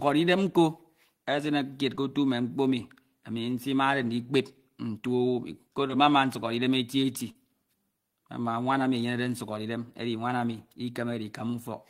nsukhoridem nkpo esine kied ke etu nime mkpo emi ami nsimafe ndikpep ntie owu koro menema nsukhọriden eti eti mene ma uoan emi enjanede nsukhọriden edi nwan emi ikenede ikama ufok